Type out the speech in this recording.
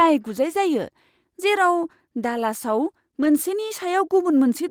गुजाय जायो, जेराव डालासआव मोनसेनि सायाव गुबुन मोनसे